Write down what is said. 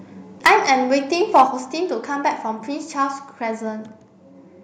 I am waiting for Hosteen to come back from Prince Charles Crescent